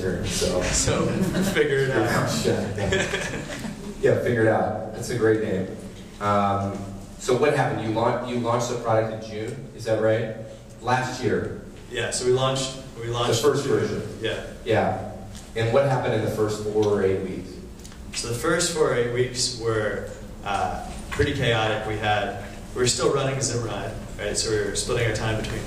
intern, so so figure it out. yeah, figure it out. That's a great name. Um, so what happened? You launched you launched the product in June. Is that right? Last year. Yeah. So we launched we launched the first version. Yeah. Yeah. And what happened in the first four or eight weeks? So the first four or eight weeks were uh, pretty chaotic. We had we were still running Zimride, right? So we were splitting our time between